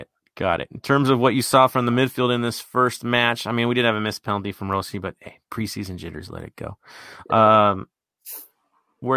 it. Got it. In terms of what you saw from the midfield in this first match, I mean, we did have a missed penalty from Rossi, but hey, preseason jitters, let it go. Um, where